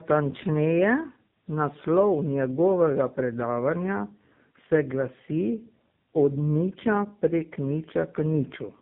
Natančneje, naslov njegovega predavanja se glasi Od niča prek niča k niču.